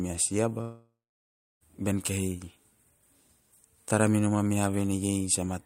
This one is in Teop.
meha si aba, bean kahi tara minom a meha aba venei sa mata